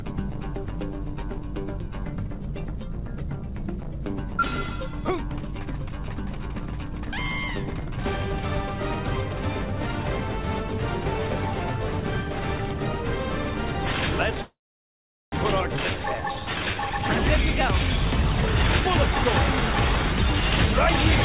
Let's put our the test. go. Right